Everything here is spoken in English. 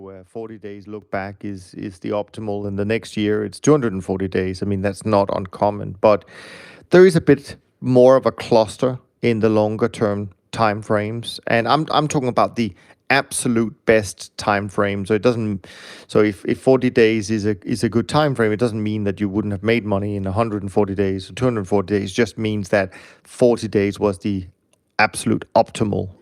where 40 days look back is is the optimal, and the next year it's 240 days. I mean, that's not uncommon, but there is a bit more of a cluster in the longer term time frames, and I'm I'm talking about the absolute best time frame so it doesn't so if, if 40 days is a is a good time frame it doesn't mean that you wouldn't have made money in 140 days or 240 days it just means that 40 days was the absolute optimal